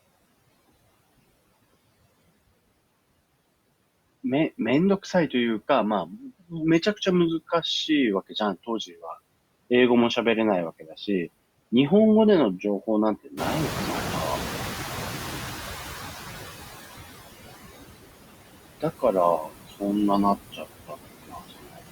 め、めんどくさいというか、まあ、めちゃくちゃ難しいわけじゃん、当時は。英語も喋れないわけだし、日本語での情報なんてないから、だから、そんななっちゃったのかな、その、